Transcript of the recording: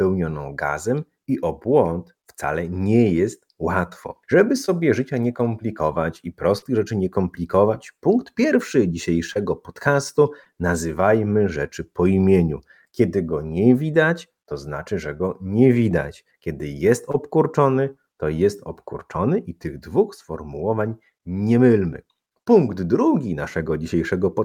wypełnioną gazem i błąd wcale nie jest łatwo. Żeby sobie życia nie komplikować i prostych rzeczy nie komplikować, punkt pierwszy dzisiejszego podcastu nazywajmy rzeczy po imieniu. Kiedy go nie widać, to znaczy, że go nie widać. Kiedy jest obkurczony, to jest obkurczony i tych dwóch sformułowań nie mylmy. Punkt drugi naszego dzisiejszego